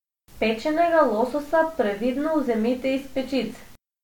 Pečenega lososa previdno vzemite iz pečice.